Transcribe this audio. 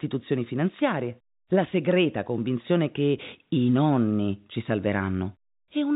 istituzioni finanziarie, la segreta convinzione che i nonni ci salveranno e una